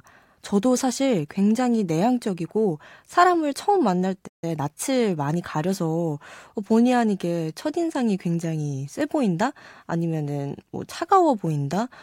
저도 사실 굉장히 내향적이고 사람을 처음 만날 때 낯을 많이 가려서 어, 본의 아니게 첫인상이 굉장히 쎄 보인다? 아니면은 뭐 차가워 보인다?